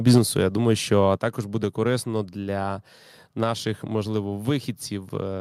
бізнесу. Я думаю, що також буде корисно для наших, можливо, вихідців е,